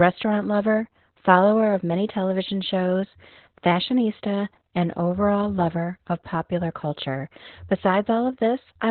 restaurant lover, follower of many television shows, fashionista, and overall lover of popular culture. Besides all of this, I'm